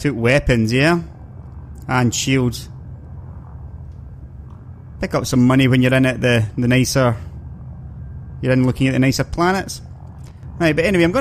took weapons, yeah? And shields. Pick up some money when you're in at the, the nicer... You're in looking at the nicer planets. Right, but anyway, I'm going